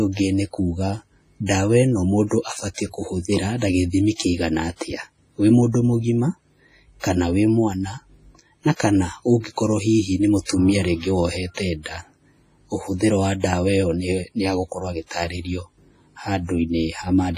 ũngĩ, nĩ kuga ndawa ĩno mũndũ abatiĩ kũhũthĩra na gĩthimi kĩigana atĩa. Wĩ mũndũ mũgima, kana wĩ mwana, na kana ũngĩkorwo hihi nĩ mũtumia rĩngĩ wohete nda, ũhũthĩro wa ndawa ĩyo nĩegũkorwo agĩtarĩrio handũ-inĩ ha mandĩko